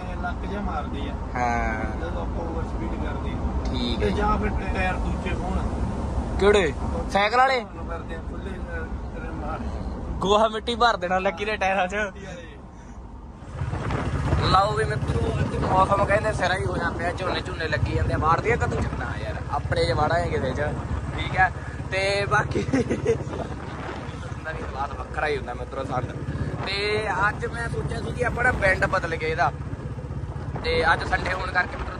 ਮੈਂ ਲੱਕ ਜਾਂ ਮਾਰਦੀ ਆ ਹਾਂ ਜਦੋਂ ਆਪਾਂ ਓਵਰ ਸਪੀਡ ਕਰਦੇ ਠੀਕ ਹੈ ਜਾਂ ਫਿਰ ਟਾਇਰ ਦੂਜੇ ਹੋਣ ਕਿਹੜੇ ਸਾਈਕਲ ਵਾਲੇ ਕਰਦੇ ਗੋਹਾ ਮਿੱਟੀ ਭਰ ਦੇਣਾ ਲੱਕੀ ਦੇ ਟਾਇਰਾਂ 'ਚ ਲਓ ਵੀ ਮਿੱਤਰੋ ਮੌਸਮ ਕਹਿੰਦੇ ਸਿਰਾ ਹੀ ਹੋ ਜਾਂਦੇ ਪਿਆ ਝੋਨੇ ਝੋਨੇ ਲੱਗੀ ਜਾਂਦੇ ਆ ਬਾੜ ਕਦੋਂ ਚੱਕਣਾ ਯਾਰ ਆਪਣੇ ਜਵਾੜਾ ਹੈ ਕਿਤੇ ਚ ਠੀਕ ਹੈ ਤੇ ਬਾਕੀ ਦਾ ਵੀ ਹਾਲਾਤ ਵੱਖਰਾ ਹੀ ਹੁੰਦਾ ਮਿੱਤਰੋ ਸੰਦ ਤੇ ਅੱਜ ਮੈਂ ਸੋਚਿਆ ਸੀ ਕਿ ਆਪਣਾ ਬੈਂਡ ਪਿੰਡ ਬਦਲ ਕੇ ਇਹਦਾ ਤੇ ਅੱਜ ਸੰਡੇ ਹੋਣ ਕਰਕੇ ਮਿੱਤਰੋ